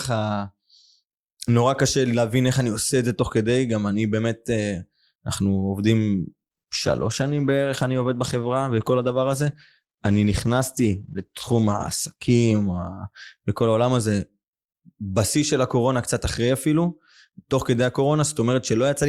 ככה נורא קשה להבין איך אני עושה את זה תוך כדי, גם אני באמת, אנחנו עובדים שלוש שנים בערך, אני עובד בחברה וכל הדבר הזה. אני נכנסתי לתחום העסקים וכל העולם הזה בשיא של הקורונה, קצת אחרי אפילו, תוך כדי הקורונה, זאת אומרת שלא יצא